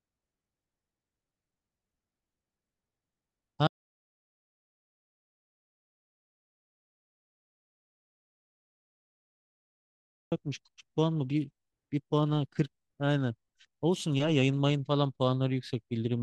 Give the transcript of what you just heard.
toplayacakmış 40 puan mı bir, bir puana 40, aynen. Olsun ya yayın mayın falan puanları yüksek bildirim